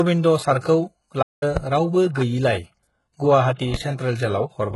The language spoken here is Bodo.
गबिन्द सारखौ रावबो गैयिलाय गुवाहाटी सेन्ट्रेल जेलआव